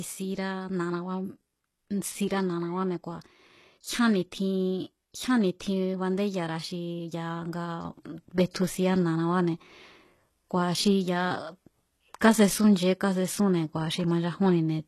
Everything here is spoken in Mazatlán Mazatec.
sirá na̱ra̱b, sirá na̱rabane̱ kua̱ jyán ni̱tjin, jyán ni̱tjin bandéyara̱ xi ya̱ nga betju sirána̱rabáne̱ kua̱ xi ya̱a kásesún nche̱é kásesúnne̱ ngua̱ xi manchajúnine̱